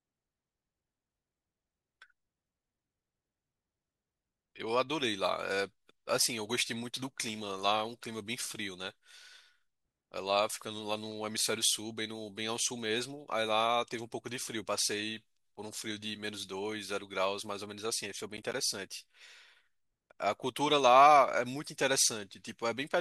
Eu adorei lá. Eh, assim, eu gostei muito do clima. Lá é um clima bem frio, né? Aí lá, ficando lá no hemisfério sul, bem, no, bem ao sul mesmo, aí lá teve um pouco de frio. Passei por um frio de menos dois zero graus, mais ou menos assim. aí Foi bem interessante. A cultura lá é muito interessante. Tipo, é bem